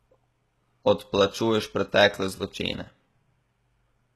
Odplačuješ pretekle zločine.